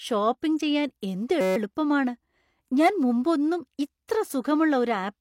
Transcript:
shopping ചെയ്യാൻ എന്ത് എളുപ്പമാണ്; ഞാൻ മുമ്പൊന്നും ഇത്ര സുഖമുള്ള ഒരു ആപ്പ്